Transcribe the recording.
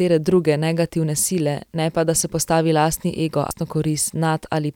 druge, negativne sile, ne pa da se postavi lastni ego lastno korist nad ali